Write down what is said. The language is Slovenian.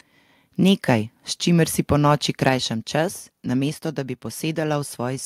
Nekaj, s čimer si ponoči krajšam čas, namesto da bi posedala v svoji